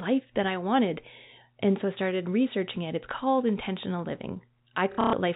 life that I wanted. And so I started researching it. It's called intentional living. I call it life